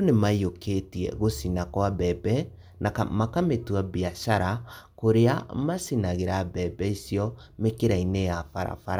nĩ maiyokĩtie gũcina kwa mbembe na makamĩtua biacara kũrĩa macinagĩra mbembe icio mĩkĩraina ya barabara